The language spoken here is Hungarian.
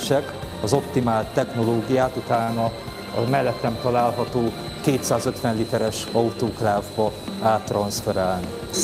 az optimált technológiát utána a mellettem található 250 literes autóklávba áttranszferálni.